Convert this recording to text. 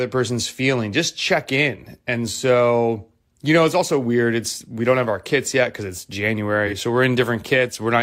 other person's feeling just check in and so you know it's also weird it's we don't have our kits yet because it's january so we're in different kits we're not